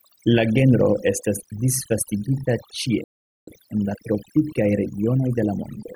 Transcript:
La genro estas disvastigita ĉie en la tropikaj regionoj de la mondo.